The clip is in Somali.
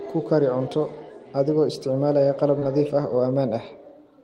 Ku kari cunto adigoo isticmaalaya qalab nadiif ah oo ammaan ah.